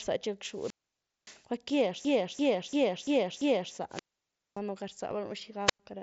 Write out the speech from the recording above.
garzá txi gackxú cualquier záh panu garzá val noh xi gack